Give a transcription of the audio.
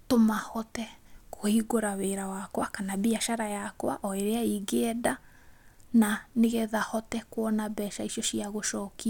hote kũhingũra wĩra wakwa kana mbiacara yakwa o ĩrĩa ingĩenda na nĩgetha hote kuona mbeca icio cia gũcokia.